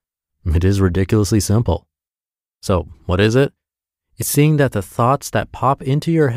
it is ridiculously simple. So, what is it? It's seeing that the thoughts that pop into your